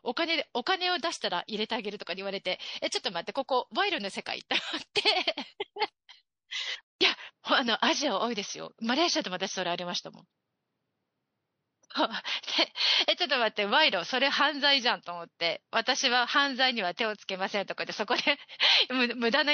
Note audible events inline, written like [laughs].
お金で、お金を出したら入れてあげるとか言われて、え、ちょっと待って、ここ、賄賂の世界って思っていや、ほあの、アジア多いですよ。マレーシアでも私それありましたもん。[laughs] で、え、ちょっと待って、賄賂、それ犯罪じゃんと思って、私は犯罪には手をつけませんとかで、そこで [laughs] 無、無駄な